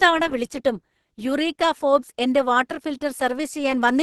തവണ വിളിച്ചിട്ടും Eureka Forbes എന്‍റെ വാട്ടർ ഫിൽട്ടർ സർവീസ് ചെയ്യാൻ